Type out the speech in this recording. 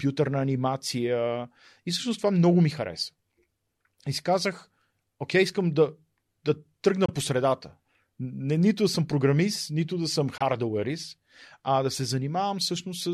компютърна анимация. И всъщност това много ми хареса. И си казах, окей, искам да, да тръгна по средата не, нито да съм програмист, нито да съм хардуерист, а да се занимавам всъщност